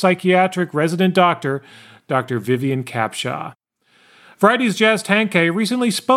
psychiatric resident doctor, Dr. Vivian Capshaw. Variety's Jazz Tangcay recently spoke